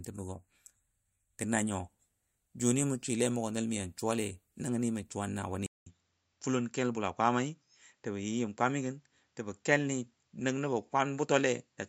Gə na nyo jʊni mə swile a mʊgɔ nəlmi ya suwa lai nəngɔ jʊni nəng ni mə suwan na ni nyi, fʊlʊn kel bʊla Kwaamai, tə bə yi yim kwamigən səbɔ kel ni ni nəbɔ kwaan bʊtɔ le ja